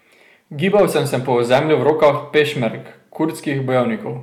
Gibal sem se po ozemlju v rokah pešmerg, kurdskih bojevnikov.